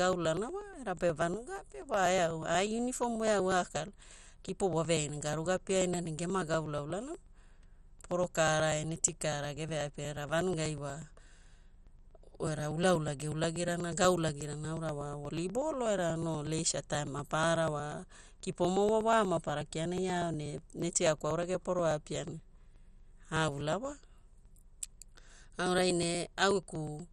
ave visitiana pa ave alu kirina oi ne rakaveaina aikina eveaina eveaina aurai ne paveaonai kipo ana lakalaka ne aonai ne maevakilakuna, ina vaara waveaina=ra. Aonai mae raka kilana, walo pio voi ne pa uliria, na oi ripamu, mama, au wa iragulu era melo kavanai vakilara